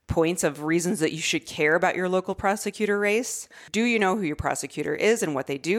points of reasons that you should care about your local prosecutor race. Do you know who your prosecutor is and what they do?